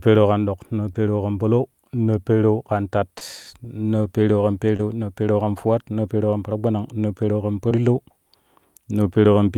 naapereu kan dok, naapereu kan palau naapereu kan tat naapereu kan pereu naapereu kan fuwat naapereu kan paragbanang, naapereu kan parlau naapereu kan